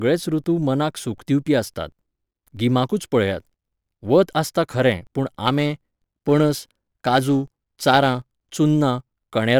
सगळेच रुतु मनाक सूख दिवपी आसतात. गिमाकूच पळयात. वत आसता खरें पूण आंबे, पणस, काजू, चारां, चुन्ना, कणेरां